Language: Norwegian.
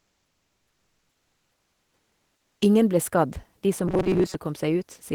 - Ingen ble skadd, de som bodde i huset kom seg ut,